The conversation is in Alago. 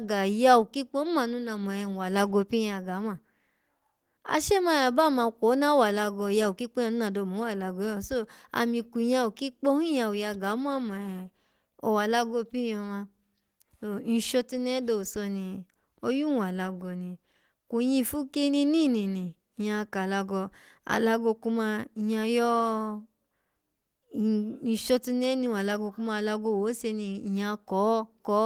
ga iyawu kikpo hin ma ya nuna mun wa alago pin yaga ma ashe man yaba ma kwo na wa alago, iyawu kikpo hun ya nuna do mo wa alago lo so ami kwun yawu kikpon ya ga, ama mo eh owa alago pin yoma to nshotunehe do owuso no yun wa alago ni kwun yifu kinini inini nyya ka alago alago kuma nyya yo-n-nshotunehe ni nwa alago kuma alago wose ni ya ke ka